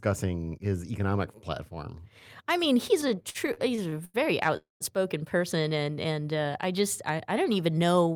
discussing his economic platform. I mean, he's a true, he's a very outspoken person, and and uh, I just I, I don't even know